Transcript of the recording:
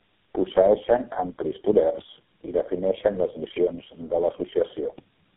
Posseeixen amplis poders i defineixen les missions de l'associació.